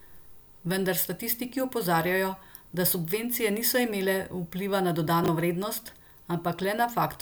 Vendar statistiki opozarjajo, da subvencije niso imele vpliva na dodano vrednost, ampak le na